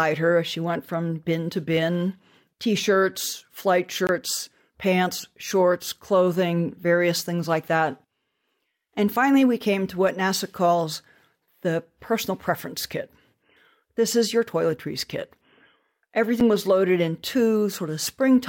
her as she went from bin to bin t shirts, flight shirts, pants, shorts, clothing, various things like that. And finally, we came to what NASA calls the personal preference kit. This is your toiletries kit. Everything was loaded in two sort of spring